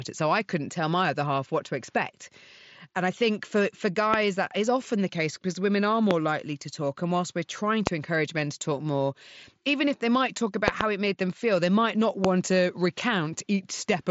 it, so I couldn't tell my other half what to expect. And I think for, for guys, that is often the case because women are more likely to talk. And whilst we're trying to encourage men to talk more, even if they might talk about how it made them feel, they might not want to recount each step